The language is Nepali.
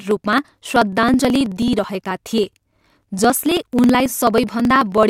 रूपमा श्रद्धाञ्जली दिइरहेका थिए, जसले उनलाई सबैभन्दा बढी